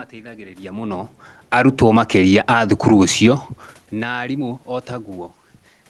mateithagĩrĩria mũno arutwo, makĩria a thukuru ũcio, na arimũ o taguo,